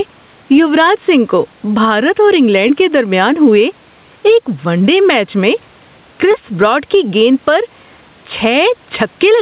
یوراج سنگھ کو بھارت اور انگلینڈ کے درمیان ہوئے ایک ون ڈے میچ میں کرس براڈ کی گیند پر چھ چھکے